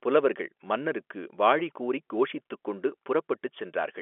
புலவர்கள் மன்னருக்கு வாழி கூறிக் கோஷித்துக் கொண்டு புறப்பட்டுச் சென்றார்கள்.